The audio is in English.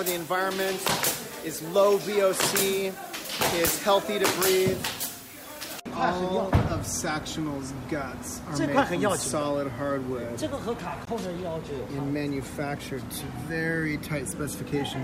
the environment, is low VOC, is healthy to breathe. All of Sactional's guts are made from solid hardwood and manufactured to very tight specifications,